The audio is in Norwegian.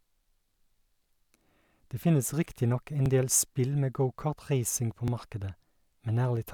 Det finnes riktig nok endel spill med go-cart-racing på markedet, men ærlig